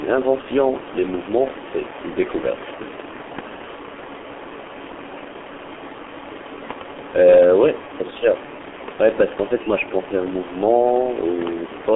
invention, les mouvements, c'est une découverte. Euh, ouais, c'est sûr. Ouais, parce qu'en fait, moi, je pensais au mouvement, aux forces,